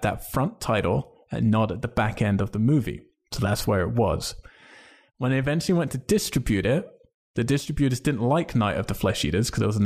that front title and not at the back end of the movie. So that's where it was. When they eventually went to distribute it, the distributors didn't like Night of the Flesh Eaters because there was